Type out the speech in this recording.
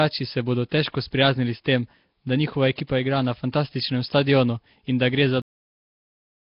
se bodo težko sprijaznili s tem, da njihova ekipa igra na fantastičnem stadionu in da gre za